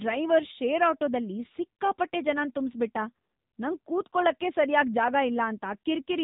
Driver share ಆಟೋದಲ್ಲಿ ಸಿಕ್ಕಾಪಟ್ಟೆ ಜನನ್ ತುಂಬ್ಸ್‌ಬಿಟ್ಟ. ನಂಗ್ ಕೂತ್ಕೊಳ್ಳಕ್ಕೇ ಸರ್ಯಾಗ್ ಜಾಗ ಇಲ್ಲ ಅಂತ ಕಿರಿಕಿರಿಯಾಗಿ